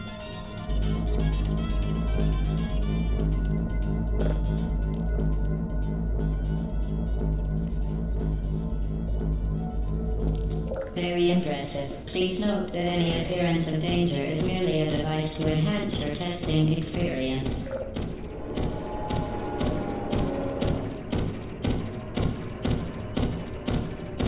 Very impressive. Please note that any appearance of danger is merely a device to enhance your testing experience.